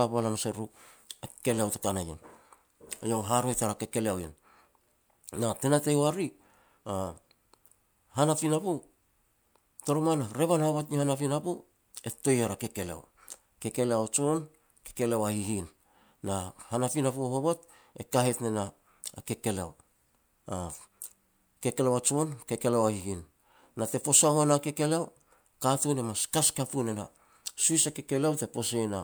papal hamas e ruru a kekeleo te ka na ien eiau haroi tara kekeleo ien, na te natei uar riri a hana pinapo toroman revan hovot ni han a pinapo e toi er u kekeleo, kekeleo a jon na kekeleo a hihin. Na han a pinapo hovot e kahet ne na kekeleo a kekeleo a jon na kekeleo a hihin, na te posa wa na a kekeleo, katun e mas kas kapu nena, suhis a kekeleo te posei e na